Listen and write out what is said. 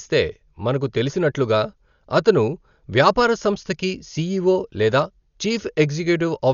మనకు తెలిసినట్లుగా అతను వ్యాపారసంస్థకి సిఈఒ లేదా చీఫ్ ఎగ్జిక్యూటివ్